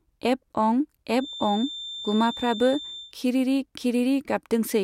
एब अं, एब अं, गुमाफ्राबो खिरिरि, खिरिरि गाबदोंसै।